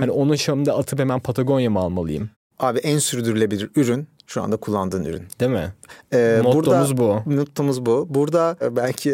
Hani onu şimdi atıp hemen Patagonya mı almalıyım? Abi en sürdürülebilir ürün şu anda kullandığın ürün. Değil mi? Ee, Mottomuz bu. Mottomuz bu. Burada e, belki